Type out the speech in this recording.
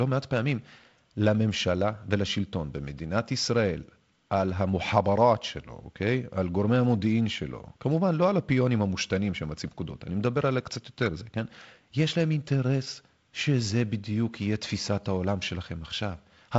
לא מעט פעמים, לממשלה ולשלטון במדינת ישראל, על המוחברות שלו, אוקיי? על גורמי המודיעין שלו. כמובן, לא על הפיונים המושתנים שמציעים פקודות, אני מדבר על קצת יותר זה, כן? יש להם אינטרס שזה בדיוק יהיה תפיסת העולם שלכם עכשיו.